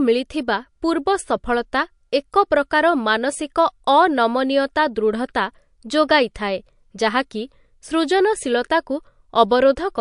ମିଳିଥିବା ପୂର୍ବ ସଫଳତା ଏକ ପ୍ରକାର ମାନସିକ ଅନମନୀୟତା ଦୃଢ଼ତା ଯୋଗାଇଥାଏ ଯାହାକି ସୃଜନଶୀଳତାକୁ ଅବରୋଧ